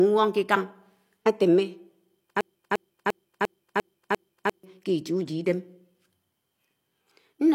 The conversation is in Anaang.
mwo̱n ke ikán àteme, ke itié ujie, ídem nño